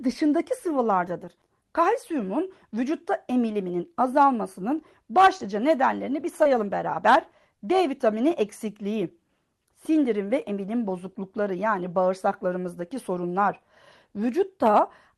dışındaki sıvılardadır. Kalsiyumun vücutta emiliminin azalmasının başlıca nedenlerini bir sayalım beraber. D vitamini eksikliği, sindirim ve emilim bozuklukları yani bağırsaklarımızdaki sorunlar, vücutta